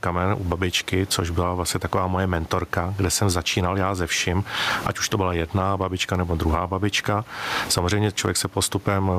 kamen u babičky, což byla vlastně taková moje mentorka, kde jsem začínal já ze vším, ať už to byla jedna babička nebo druhá babička. Samozřejmě člověk se postupem